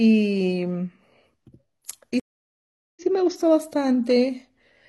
y, y sí me gustó bastante.